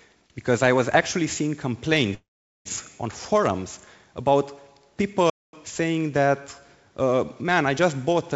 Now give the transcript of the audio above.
Because I was actually seeing complaints on forums about people saying that uh, man, I just bought